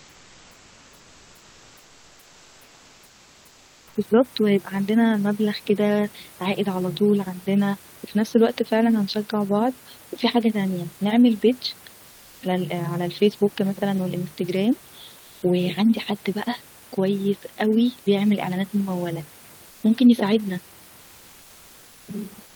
بالظبط ويبقى عندنا مبلغ كده عائد على طول عندنا وفي نفس الوقت فعلا هنشجع بعض وفي حاجة تانية نعمل بيدج على ال- على الفيسبوك مثلا والانستجرام وعندي حد بقى كويس قوي بيعمل اعلانات ممولة ممكن يساعدنا